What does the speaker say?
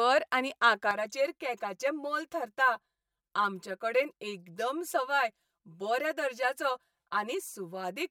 आनी आकाराचेर केकाचें मोल थारता. आमचें कडेन एकदम सवाय, बऱ्या दर्ज्याचो आनी सुवादीक